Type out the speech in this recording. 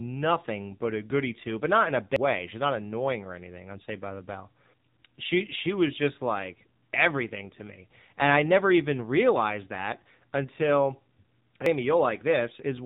nothing but a goody two, but not in a bad way. She's not annoying or anything on Saved by the Bell she she was just like everything to me, and I never even realized that until. And Jamie, you'll like this is